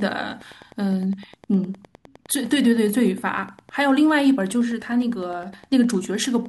的，嗯嗯，罪对对对，《罪与罚》，还有另外一本就是他那个那个主角是个